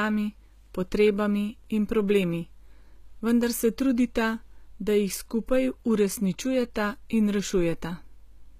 potrebami in problemi, vendar se trudita, da jih skupaj uresničujeta in rešujeta.